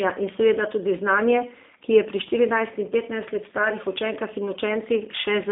in seveda tudi znanje, ki je pri štirinajst in petnajst let starih učenkah in učencih še